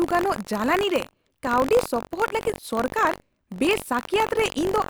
ᱜᱟᱱᱚᱜ ᱡᱟᱞᱟᱱᱤᱨᱮ ᱠᱟᱹᱣᱰᱤ ᱥᱚᱯᱚᱦᱚᱫ ᱞᱟᱹᱜᱤᱫ ᱥᱚᱨᱠᱟᱨᱟᱜ ᱵᱮᱼᱥᱟᱹᱠᱤᱭᱟᱹᱛ ᱨᱮ ᱤᱧᱫᱚ